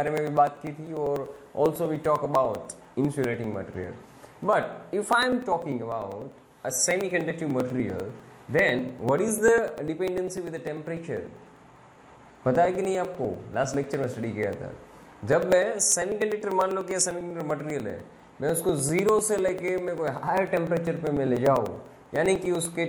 बारे में भी बात की थी और also we talk about insulating material but if I am talking about a semi conductive material then what is the dependency with the temperature पता है कि नहीं आपको लास्ट लेक्चर में स्टडी किया था जब मैं सेमीकंडक्टर मान लो कि सेमीकंडक्टर मटेरियल है मैं उसको ज़ीरो से लेके मैं कोई हायर टेम्परेचर पे मैं ले जाऊँ यानी कि उसके